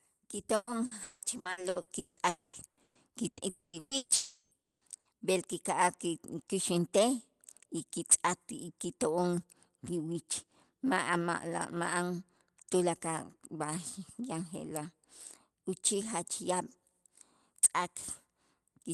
Kit'on jach ma'lo' kitz'ak ki wich b'el kika'aj kikäxäntej y kitz'ak ti y kito'on kiwich ma'an ma'lo' ma'an tulakal b'a'ax yan je'la' uchij jach yaab' tz'ak